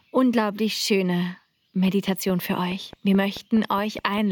unglaublich schöne Meditation für euch. Wir möchten euch einladen,